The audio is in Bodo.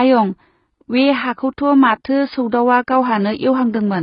आयं वे हाखौथ माथो सौदावआ गावहानो एवहांदोंमोन.